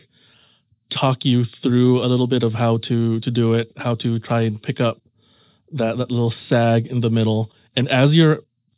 talk you through a little bit of how to to do it, how to try and pick up that that little sag in the middle. And as you're